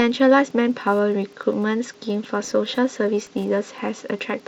centralised manpower recruitment scheme for social service leaders has attracted